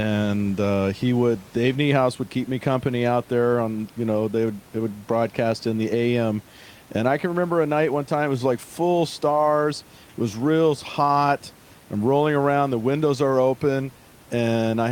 and uh, he would Dave Niehaus would keep me company out there on you know they would it would broadcast in the AM, and I can remember a night one time it was like full stars, it was real hot. I'm rolling around, the windows are open, and I